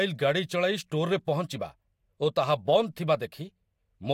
mile ଗାଡ଼ି ଚଳାଇ ଷ୍ଟୋରରେ ପହଞ୍ଚିବା ଓ ତାହା ବନ୍ଦ ଥିବା ଦେଖି